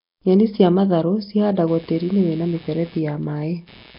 Nyeni cia matharũ cihandagwo tĩĩri-inĩ wĩna mĩberethi ya maĩ